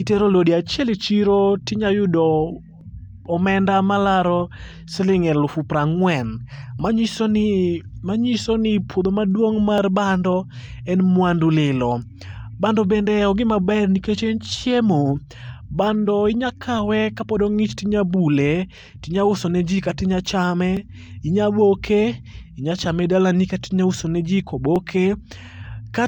kitero lori achiel e chiro tinyayudo omenda malaro siling' aluf prang'uen manyisoni puodho maduong' mar bando en muandu lilo. Bando bende ogima ber nikech en chiemo. Bando inyakawe kapod ong'ich tinyabule tinyausonejii katinya chame. Inyaboke, inyachame dalani katinyausoneji koboke